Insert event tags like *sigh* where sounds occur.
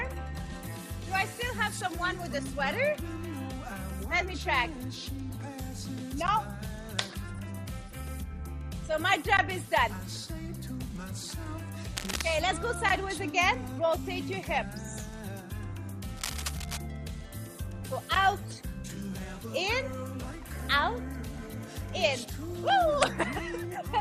Do I still have someone with a sweater? Let me check. No? So my job is done. Okay, let's go sideways again. Rotate your hips. Go out, in, out, in. Woo! *laughs*